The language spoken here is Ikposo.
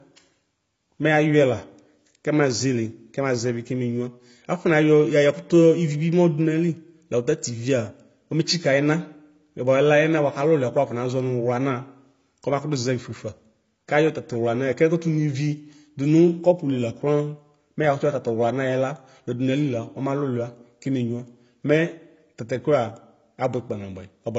mɛ ayɔɛla kɛma zele mazɛvi kemenyua afɔnayɔ yakʋtʋ yɔyɔ ivi mɔdʋ nayili lakʋ tativiea ɔmetsika ɛna ɛbʋayɛ na yɛ bʋakʋ wazɔnʋ ʋwlana kɔbakʋtʋ zɛvifʋefa kayɔ tatʋwlana yɛ kakʋtʋ nuvi dʋnʋ kɔpʋ lila kran mɛ yakʋtʋ yɔ tatʋ ʋwlanɛ la yɔdʋnʋ ayili la ɔmalʋluia kemenyua niɛ tatɛkʋɛ abʋɛ kpa nabʋɛ mɛ abʋɛ